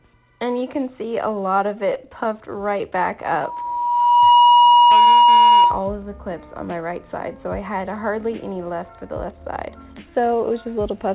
And you can see a lot of it puffed right back up. I used nearly all of the clips on my right side, so I had hardly any left for the left side. So it was just a little puffy,